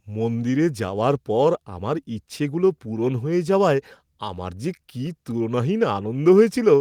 মন্দিরে যাওয়ার পর আমার ইচ্ছাগুলো পূরণ হয়ে যাওয়ায় আমার যে কি তুলনাহীন আনন্দ হয়েছিল!